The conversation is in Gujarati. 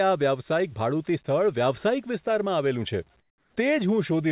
આ વ્યવસાયિક ભાડુતી સ્થળ વ્યવસાયિક વિસ્તારમાં આવેલું છે. તે જ હું શોધી